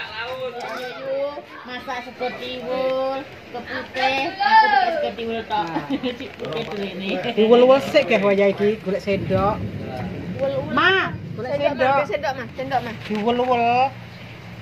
laut masak seger tiwul keputih aku pakai seger tiwul tok nah. putih dulu ini tiwul wesik iki golek sendok ma golek sendok sendok ma sendok ma tiwul wul